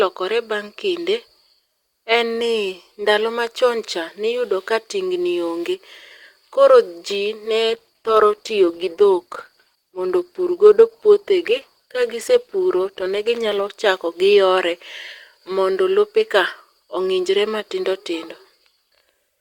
oselokore bang' kinde, en ni ndalo machon cha niyudo ka tingni onge koro ji ne thoro tiyo gi dhok mondo opurgodo puothegi kagisepuro to ne ginyalo chako giyore mondo lopeka ong'injre matindotindo.